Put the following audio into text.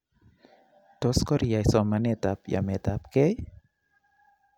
tos koriyaai somaneetab yameetabkey?